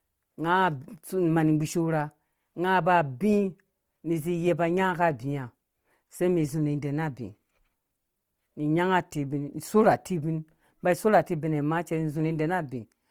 ghia nga ba abĩĩ mizĩ yepa nyanga ka bĩĩ ã seimi zurhi den na abi nyanga atebin sorh atebin ba sorh atubin ha maa cɛ zurhi dɛn na abi